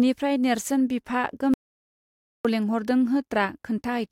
बेनिफ्राय नेर्सोन बिफा लेंहरदों होत्रा खोन्था हैथां